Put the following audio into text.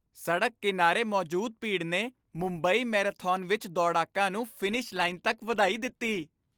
ਸੜਕ ਕਿਨਾਰੇ ਮੌਜੂਦ ਭੀੜ ਨੇ ਮੁੰਬਈ ਮੈਰਾਥਨ ਵਿੱਚ ਦੌੜਾਕਾਂ ਨੂੰ ਫਿਨਿਸ਼ ਲਾਈਨ ਤੱਕ ਵਧਾਈ ਦਿੱਤੀ।